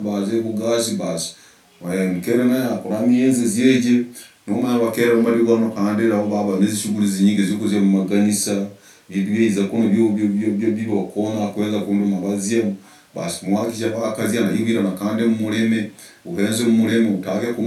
vazie kugasi basi umukere naye naye akore imiyenze jije. mumanye avakere vamadiku gakarunuvaveza nizishughuli izinyinge iziukuzia mumaganisa. ivindu vyaiza kunu vivakonya kohenza mavaziamu. Basi mohenza vakaziamu maive kande wirana mureme. ogehizeku umureme utageku